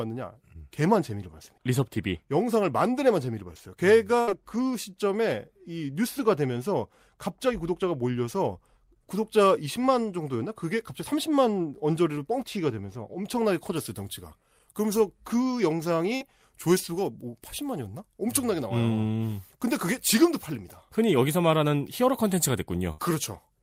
봤느냐? 걔만 재미를 봤습니다. 리섭 TV. 영상을 만드네만 재미를 봤어요. 걔가 그 시점에 이 뉴스가 되면서 갑자기 구독자가 몰려서 구독자 20만 정도였나? 그게 갑자기 30만 언저리로 뻥튀기가 되면서 엄청나게 커졌어요, 덩치가. 그러면서 그 영상이 조회수가 뭐 80만이었나? 엄청나게 나와요. 음. 근데 그게 지금도 팔립니다. 흔히 여기서 말하는 히어로 컨텐츠가 됐군요. 그렇죠.